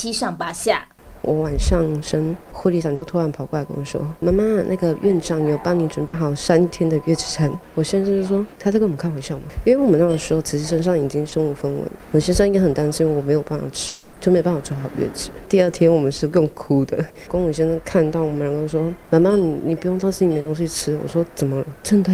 上八下。我晚上生。护理长就突然跑过来跟我说：“妈妈，那个院长有帮你准备好三天的月子餐。”我先生就说：“他在跟我们开玩笑吗？”因为我们那个时候，其实身上已经身无分文，我先生应该很担心我没有办法吃，就没办法做好月子。第二天我们是更哭的，公公先生看到我们两个说：“妈妈，你你不用做心里的东西吃。”我说：“怎么真的